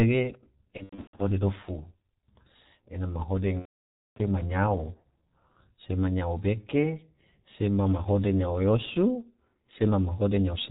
ge ena ma mahode dofu, ene mahode sema nyao, sema nyao beke, sema mahode nyao osu, sema mahode nyao